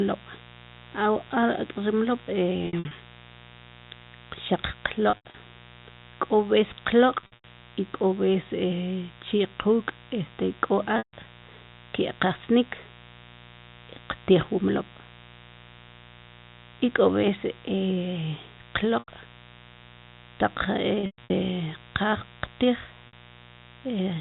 mlob' ak' ri mlob' xaq'loq' ko ves xaq'loq' i koves chi quk' este ko ak' ke kasnik qtij wu mlob' i koves qloq' taq este qaj qtij